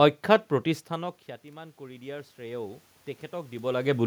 অখ্যাত প্ৰতিষ্ঠানক খ্যাতিমান কৰি দিয়াৰ শ্ৰেয়ও তেখেতক দিব লাগে